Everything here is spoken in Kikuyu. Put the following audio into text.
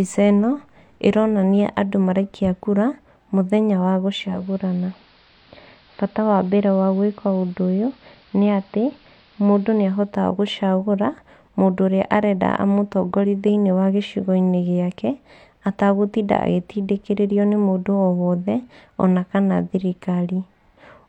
Mbica ĩno ĩronania andũ maraikia kura mũthenya wa gũcagũrana. Bata wa mbere wa gwĩka ũndũ ũyũ, nĩ atĩ mũndũ nĩahotaga gũcagũra mũndũ ũrĩa arenda amũtongorie thĩiniĩ wa gĩcigo-inĩ gĩake ategũtinda agĩtindĩkĩrĩrio nĩ mũndũ o wothe, ona kana thirikari.